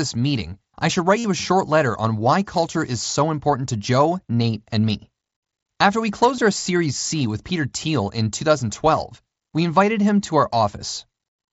this meeting, I should write you a short letter on why culture is so important to Joe, Nate, and me. After we closed our Series C with Peter Thiel in 2012, we invited him to our office.